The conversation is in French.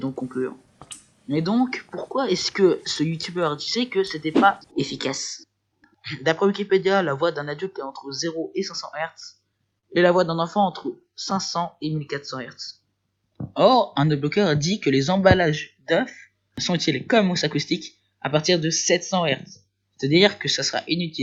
donc concluant. Hein. Mais donc, pourquoi est-ce que ce youtubeur disait que c'était pas efficace D'après Wikipédia, la voix d'un adulte est entre 0 et 500 Hz, et la voix d'un enfant entre 500 et 1400 Hz. Or, un bloqueur a dit que les emballages d'œufs sont utiles comme mousse acoustique à partir de 700 Hz. C'est-à-dire que ça sera inutile